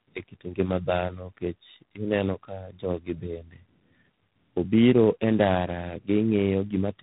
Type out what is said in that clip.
e kit ngima dhano nikech ineno ka jogi bende obiro e ndara ging'iyo